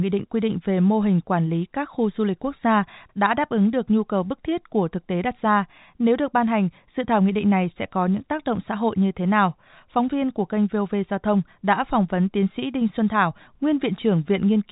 nghị định quy định về mô hình quản lý các khu du lịch quốc gia đã đáp ứng được nhu cầu bức thiết của thực tế đặt ra. Nếu được ban hành, dự thảo nghị định này sẽ có những tác động xã hội như thế nào? Phóng viên của kênh VOV Giao thông đã phỏng vấn tiến sĩ Đinh Xuân Thảo, nguyên viện trưởng Viện Nghiên